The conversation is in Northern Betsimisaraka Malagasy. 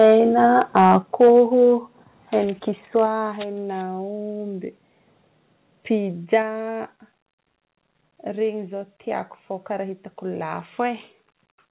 hena, akoho, hen-kisoa hen'aomby, pizza. Regny izao tiako fô karaha hitako lafo e.